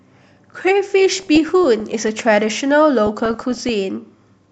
crayfish beehoon is a traditional local cuisine